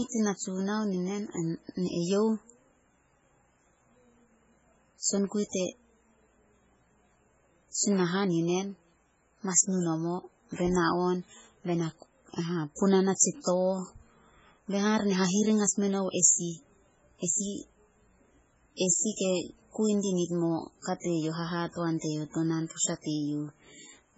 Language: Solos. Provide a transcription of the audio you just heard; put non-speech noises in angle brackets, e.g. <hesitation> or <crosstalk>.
tin Natsunaon yu nen. <unintelligible> Tsonkui te <unintelligible> Sunahan yu nen mas nu nomo, be na on be na <hesitation> puna na tsi tooh. Be hare ne hahiring as menouh esih- esih- esih ke kui dinit mo <unintelligible> hahatoan teyouh to naan posa teyouh.